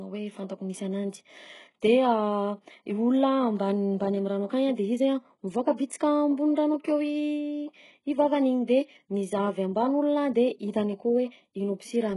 hoe fantako misy ananjy, de i olona ambanimbany am'rano akagny a de izy a mivoaka bitika ambony rano akeo i vavany igny de mizaha avy ambany olona de hitany akao hoe ino aby si raha